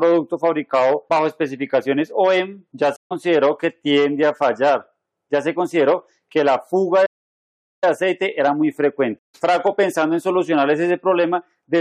producto fabricado bajo especificaciones OEM, ya se consideró que tiende a fallar. Ya se consideró que la fuga de aceite era muy frecuente. Fraco, pensando en solucionarles ese problema,